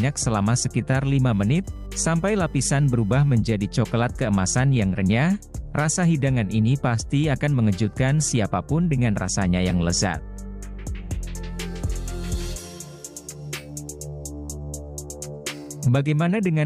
selama sekitar 5 menit, sampai lapisan berubah menjadi coklat keemasan yang renyah, rasa hidangan ini pasti akan mengejutkan siapapun dengan rasanya yang lezat. Bagaimana dengan